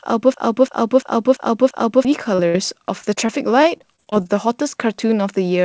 our birthday jelly colours of the traffic light or the hottest cartoon of the